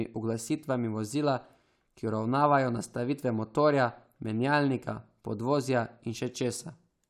uglasitvami vozila, ki uravnavajo nastavitve motorja, menjalnika, podvozja in še česa.